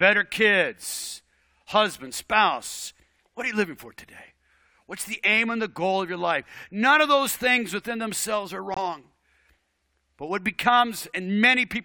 better kids, husband, spouse. What are you living for today? What's the aim and the goal of your life? None of those things within themselves are wrong. But what becomes in many